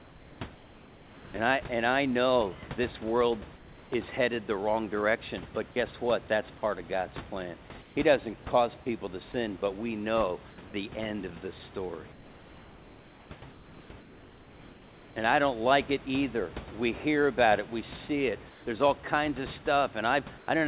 And I, and I know this world is headed the wrong direction, but guess what? That's part of God's plan. He doesn't cause people to sin, but we know the end of the story. And I don't like it either. We hear about it, we see it. There's all kinds of stuff. And I've, I don't